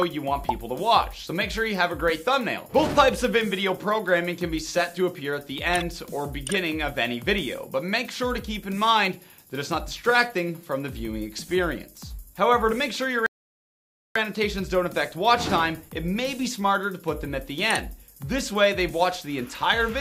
you want people to watch, so make sure you have a great thumbnail. Both types of in-video programming can be set to appear at the end or beginning of any video, but make sure to keep in mind that it's not distracting from the viewing experience. However, to make sure your annotations don't affect watch time, it may be smarter to put them at the end. This way, they've watched the entire